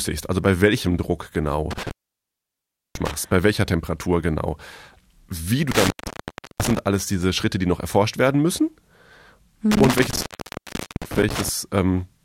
also bei welchem Druck genau, machst, bei welcher Temperatur genau wie du sind alles diese Schritte, die noch erforscht werden müssen. Hm. welches, ähm,